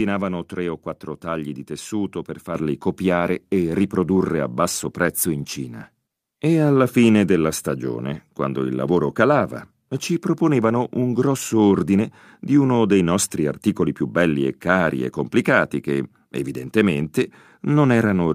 ordinavano tre o quattro tagli di tessuto per farli copiare e riprodurre a basso prezzo in Cina. E alla fine della stagione, quando il lavoro calava, ci proponevano un grosso ordine di uno dei nostri articoli più belli e cari e complicati che, evidentemente, non erano riusciti